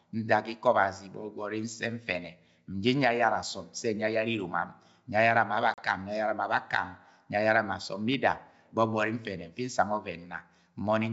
nda ga ikọ Ọbazi gbọgbọri nse nfẹnẹ nji nyayara asọm, nsẹ nyayara eromam, nyayara ma abẹ akam, nyayara ma abẹ akam, nyayaka ma asọm bida gbọgbọri nfẹnẹ nfi nsang ọvẹn nna. Nbọni